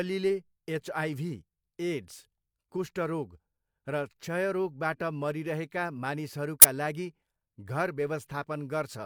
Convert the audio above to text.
मण्डलीले HIV, AIDS, कुष्ठरोग र क्षयरोगबाट मरिरहेका मानिसहरूका लागि घर व्यवस्थापन गर्छ।